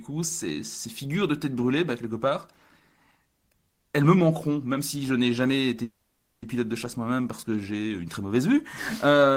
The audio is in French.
coup, ces, figures de tête brûlée, bah, quelque part, elles me manqueront, même si je n'ai jamais été pilote de chasse moi-même parce que j'ai une très mauvaise vue, euh,